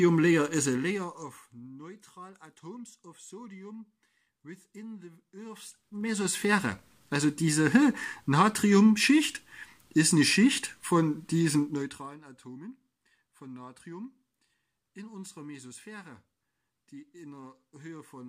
layer is a layer of neutral atoms of sodium within the Earth's Mesosphäre. Also diese Natriumschicht ist eine Schicht von diesen neutralen Atomen von Natrium in unserer Mesosphäre, die in einer Höhe von